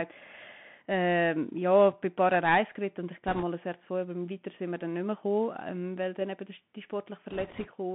ähm, ja, bei ein paar Reisen geritten und ich glaube mal ein R2, aber weiter sind wir dann nicht mehr gekommen, ähm, weil dann eben die sportliche Verletzung gekommen